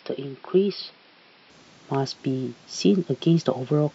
the increase must be seen against the overall